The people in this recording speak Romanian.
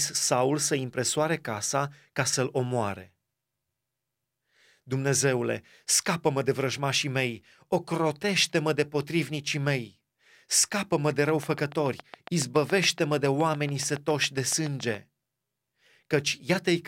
Saul să impresoare casa ca să-l omoare. Dumnezeule, scapă-mă de vrăjmașii mei, ocrotește-mă de potrivnicii mei, scapă-mă de răufăcători, izbăvește-mă de oamenii setoși de sânge. Căci iată-i că